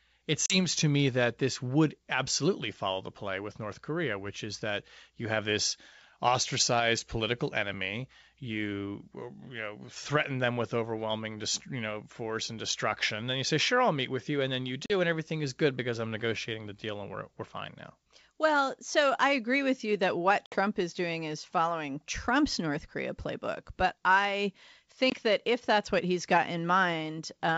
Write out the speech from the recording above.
it seems to me that this would absolutely follow the play with North Korea, which is that you have this ostracized political enemy. You you know threaten them with overwhelming you know force and destruction, and you say, "Sure, I'll meet with you," and then you do, and everything is good because I'm negotiating the deal, and we're we're fine now. Well, so I agree with you that what Trump is doing is following Trump's North Korea playbook, but I think that if that's what he's got in mind, um,